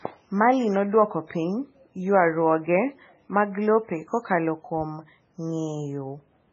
Mali nodwoko piny ywarruoge mag lope kokalo kuom ng'eyo